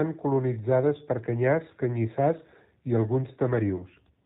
colonitzades per canyars, canyissars i alguns tamarius.